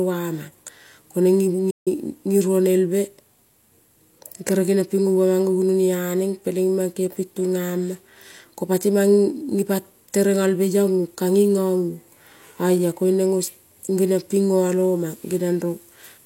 vamang. Koneng ngi ronel be kere geniong ping ngovo mangogunomi aneng pelelng ing mang kengiong ping tungama ko pati mang ngipa tenengalve iong ong kangi nganguong oia koiung nengo geniong ping ngoalo mang genion rong